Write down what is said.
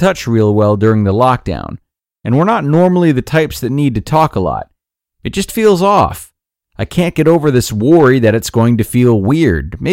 touch real well during the lockdown, and we're not normally the types that need to talk a lot. It just feels off. I can't get over this worry that it's going to feel weird, maybe